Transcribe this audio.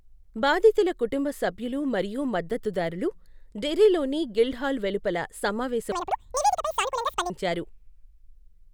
బాధితుల కుటుంబ సభ్యులు మరియు మద్దతుదారులు, డెర్రీలోని గిల్డ్హాల్ వెలుపల సమావేశమైనప్పుడు నివేదికపై సానుకూలంగా స్పందించారు.